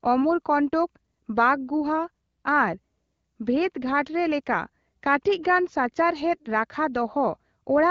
ᱚᱢᱚᱨᱠᱚᱱᱴᱚᱠ, ᱵᱟᱜᱽ ᱜᱩᱦᱟ ᱟᱨ ᱵᱷᱮᱛᱜᱷᱟᱴᱮᱨ ᱞᱮᱠᱟ ᱠᱟᱴᱤᱪᱜᱟᱱ ᱥᱟᱪᱟᱨᱦᱮᱫ ᱨᱟᱠᱷᱟ ᱫᱚᱦᱚ ᱚᱲᱟᱜ